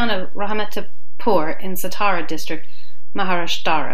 of Rahimatpur in Satara District, Maharashtra.